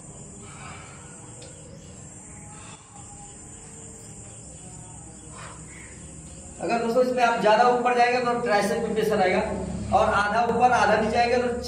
अगर दोस्तों इसमें आप ज़्यादा ऊपर जाएंगे तो ट्राइसेप पे प्रेशर आएगा और आधा ऊपर आधा नीचे आएगा तो